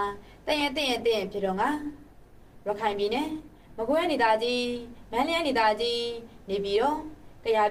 တရင်တရင်တရင်ဖြစ်တော့ကရခိုင်ပြည်နယ်။မကွေးဒေသကြီးမန္တလေးဒေသကြီးနေပြည်တော်ကယား